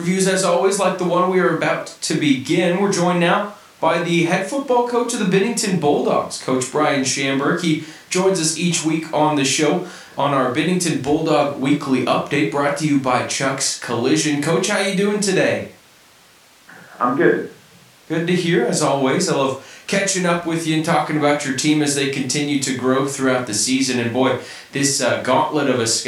interviews as always, like the one we are about to begin. We're joined now by the head football coach of the Bennington Bulldogs, Coach Bryan Shamburg. He joins us each week on the show on our Bennington Bulldog Weekly Update, brought to you by Chuck's Collision. Coach, how you doing today? I'm good. Good to hear, as always. I love catching up with you and talking about your team as they continue to grow throughout the season. And boy, this uh, gauntlet of a